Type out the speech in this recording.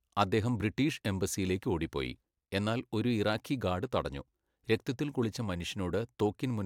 അദ്ദേഹം ബ്രിട്ടീഷ് എംബസിയിലേക്ക് ഓടിപ്പോയി, എന്നാൽ ഒരു ഇറാഖി ഗാർഡ് തടഞ്ഞു, രക്തത്തിൽ കുളിച്ച മനുഷ്യനോട് തോക്കിൻ